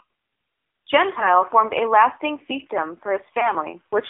Gentile formed a lasting fiefdom for his family which